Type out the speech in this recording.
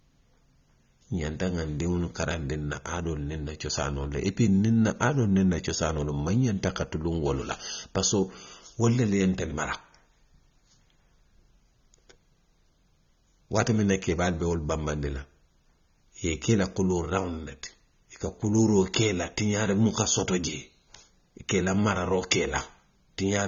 nňanta nŋa diŋolu karanndi nna aadoolu niŋ nna cosaanoolu la. Epii nniŋ nna aadoolu nniŋ nna coosaanoolu, nmaŋ ňanta ka tuluŋ ka tuluŋ wolu la. parisiko. wolu le ye ntelu mara waati miŋ na keebaalu be wolu banbanndi la, i ye i ke i la kuluuraŋolu le ti, i ka kuluuroo ke i la, tiňaari buka soto jee, i ka mararoo ke i la, tiňaari